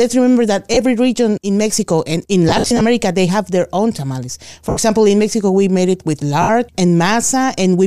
let's remember that every region in Mexico and in Latin America, they have their own tamales. For example, in Mexico, we made it with lard and masa, and we